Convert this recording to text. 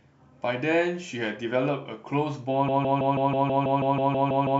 by then he had developed a close bond